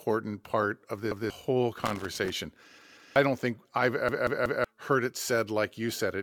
important part of this whole conversation that I don't think I've ever heard it said like you said it